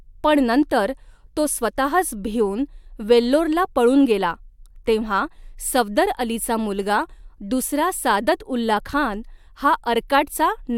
पण नंतर तो स्वतःच भिऊन वेल्लोरला पळून गेला तेव्हा सफदरअलीचा मुलगा दुसरा सादतउल्लाखान हा अर्काटचा